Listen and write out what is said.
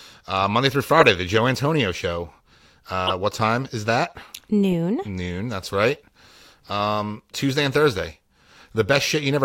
Uh, Monday through Friday, the Joe Antonio Show. Uh, what time is that? Noon. Noon, that's right. Um, Tuesday and Thursday. The best shit you never